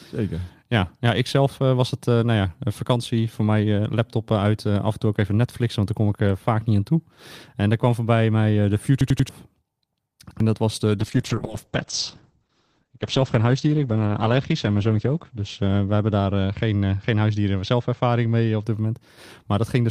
zeker. Ja, ja ik zelf eh, was het, uh, nou ja, vakantie voor mij laptop uit. af en toe ook even Netflix, want daar kom ik vaak niet aan toe. En daar kwam voorbij mij The Future of. En dat was de The Future of Pets. Ik heb zelf geen huisdieren, ik ben allergisch en mijn zoontje ook. Dus we hebben daar geen, geen huisdieren zelf ervaring mee op dit moment. Maar dat ging